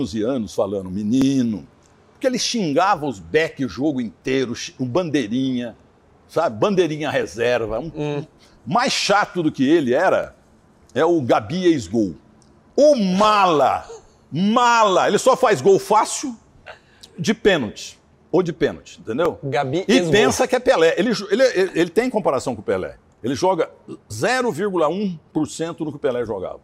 e anos falando, menino, porque ele xingava os back o jogo inteiro, o bandeirinha, sabe? Bandeirinha reserva. Um... Hum. Mais chato do que ele era é o Gabi ex-gol. O mala, mala, ele só faz gol fácil de pênalti. Ou de pênalti, entendeu? Gabi e pensa que é Pelé. Ele, ele, ele, ele tem comparação com o Pelé. Ele joga 0,1% do que o Pelé jogava.